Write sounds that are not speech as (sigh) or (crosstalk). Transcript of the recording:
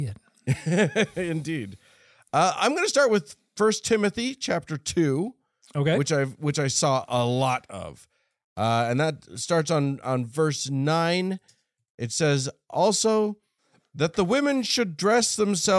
it (laughs) Indeed. Uh, I'm going to start with First Timothy chapter two. Okay. Which I which I saw a lot of, uh, and that starts on on verse nine. It says also that the women should dress themselves